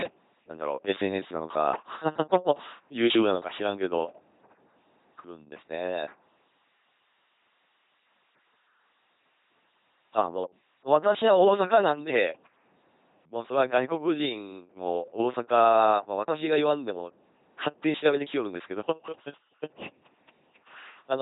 なんだろう、SNS なのか、あの YouTube なのか知らんけど、来るんですね。あ、もう、私は大阪なんで、もうそれは外国人も大阪、まあ、私が言わんでも勝手に調べてきよるんですけど、あ